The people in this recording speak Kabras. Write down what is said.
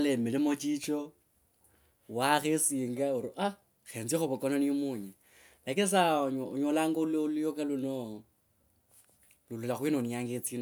mirimo chicho wakhesinga orii aah khenzye muvukono nimunye lakini sasa onyolanga iuyoka iuno lurakhwinonianga